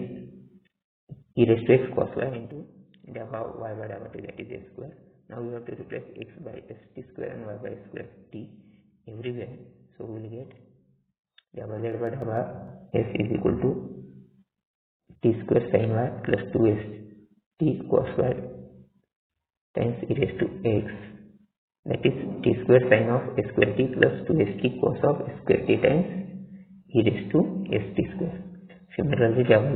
e raised to x cos y into delta y by delta t that is a square now we have to replace x by st square and y by square t everywhere so we will get delta z by d y. F t2sin y 2st cos y e x that is t2sin of square t plus 2st cos of square t times e raised to st square. Similarly, Java